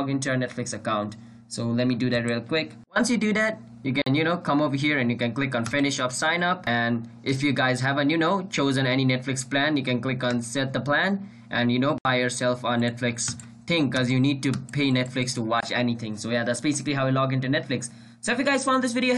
into your Netflix account. So let me do that real quick. Once you do that, you can, you know, come over here and you can click on finish up sign up. And if you guys haven't, you know, chosen any Netflix plan, you can click on set the plan and, you know, buy yourself a Netflix thing because you need to pay Netflix to watch anything. So yeah, that's basically how you log into Netflix. So if you guys found this video